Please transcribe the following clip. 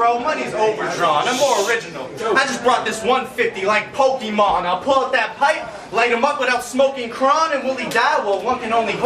bro. Money's overdrawn. I'm more original. I just brought this 150 like Pokemon. I'll pull out that pipe, light him up without smoking cron, and will he die? Well, one can only